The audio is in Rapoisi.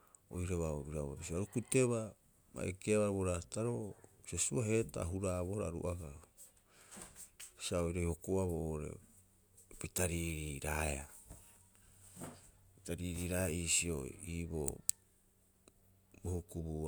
Oiraba aru kutebaa a ekeabaa bo raataro, bisio suaheetaa a huraabohara oru agaa, sa oirai hokoaboo oo'ore pita riiriiraeaa. Pita riiriiraeaa iisio iiboo bo hukubuuarei.